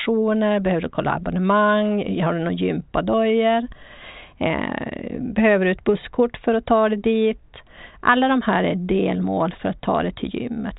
Behöver du kolla abonnemang? Har du några gympadojor? Eh, behöver du ett busskort för att ta dig dit? Alla de här är delmål för att ta dig till gymmet.